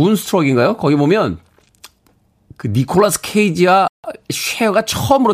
문스트럭인가요? 거기 보면 그 니콜라스 케이지와 쉐어가 처음으로